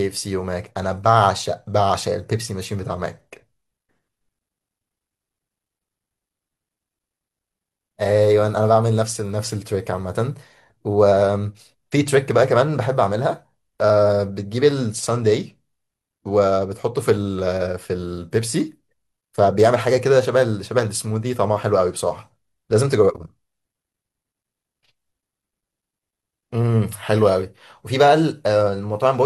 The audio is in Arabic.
اف سي وماك انا بعشق بعشق البيبسي ماشين بتاع ماك ايوه انا بعمل نفس نفس التريك عامه وفي تريك بقى كمان بحب اعملها آه، بتجيب الساندي وبتحطه في ال في البيبسي فبيعمل حاجه كده شبه ال- شبه السموذي طعمها حلو قوي بصراحه لازم تجربه امم حلو قوي وفي بقى ال- آه، المطاعم برضو